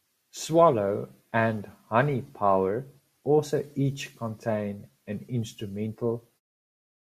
"Swallow" and "Honey Power" also each contain an instrumental coda.